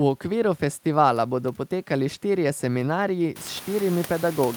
V okviru festivala bodo potekali štirje seminarji, s štirimi pedagogi.